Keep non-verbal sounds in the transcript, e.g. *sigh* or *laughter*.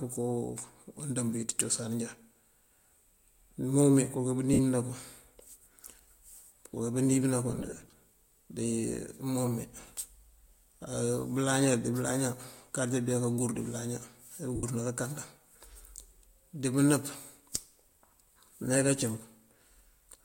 koowu undëëmb wí ţí cosan injá, múumi kuki këníibëna kun dí *hesitation* múumi bëlaña dí bëlaña bákáaţ ajáţ buyá káaŋur dí bëlaña ajá bëëŋurëna kákanda. Dí bëënëp, uler káancimp